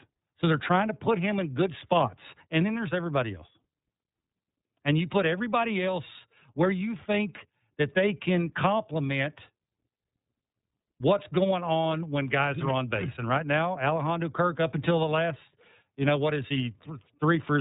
So they're trying to put him in good spots, and then there's everybody else. And you put everybody else where you think that they can complement what's going on when guys are on base. And right now, Alejandro Kirk, up until the last, you know, what is he, th- three for